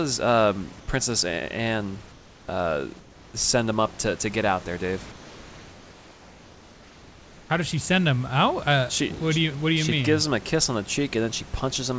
does um, Princess Anne uh, send him up to, to get out there, Dave? How does she send him out? Uh, she, what do you What do you she mean? She gives him a kiss on the cheek and then she punches him